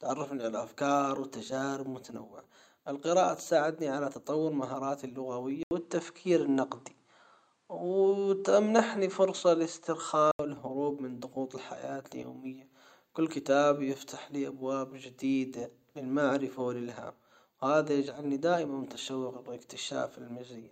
تعرفني على الافكار والتجارب المتنوعة القراءة تساعدني على تطور مهاراتي اللغوية والتفكير النقدي وتمنحني فرصة الاسترخاء والهروب من ضغوط الحياة اليومية كل كتاب يفتح لي ابواب جديدة للمعرفة والالهام وهذا يجعلني دائمًا متشوق لاكتشاف المزيد.